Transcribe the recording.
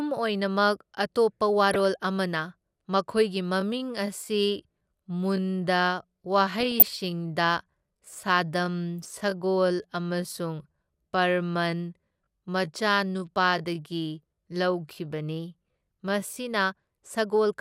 ꯑꯣꯏꯅꯃꯛ ꯑꯇꯣꯞꯄ ꯋꯥꯔꯣꯜ ꯑꯃꯅ ꯃꯈꯣꯏꯒꯤ ꯃꯃꯤꯡ ꯑꯁꯤ ꯃꯨꯟꯗ ꯋꯥꯍꯩꯁꯤꯡꯗ ꯁꯥꯗꯝ ꯁꯒꯣꯜ ꯑꯃꯁꯨꯡ ꯍꯔꯄꯟ ꯃꯆꯥꯅꯨꯄꯥꯗꯒꯤ ꯂꯧꯈꯤꯕꯅꯤ, ꯃꯁꯤꯅ ꯁꯒꯣꯜ